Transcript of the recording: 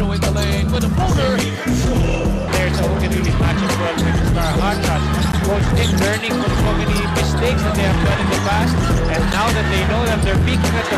in the lane with a folder. There's a hook in the match as well, which is shot. Coach Nick learning from things that they have done in the past. And now that they know that they're peaking at the